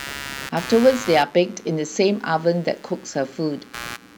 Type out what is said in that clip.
afterwards they are baked in the same oven that cooks her food